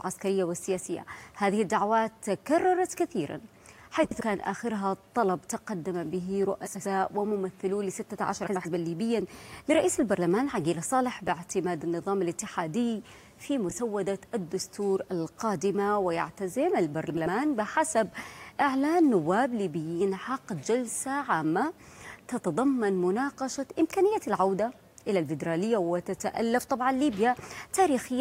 والعسكرية والسياسية هذه الدعوات تكررت كثيرا حيث كان آخرها طلب تقدم به رؤساء وممثلو ل 16 حزبا ليبيا لرئيس البرلمان عقيل صالح باعتماد النظام الاتحادي في مسودة الدستور القادمة ويعتزم البرلمان بحسب إعلان نواب ليبيين عقد جلسة عامة تتضمن مناقشة إمكانية العودة إلى الفيدرالية وتتألف طبعا ليبيا تاريخيا